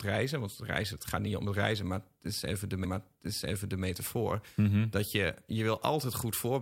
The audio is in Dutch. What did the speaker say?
reizen. Want het reizen, het gaat niet om het reizen, maar het is even de metafoor. Mhm. Dat je, je wil altijd goed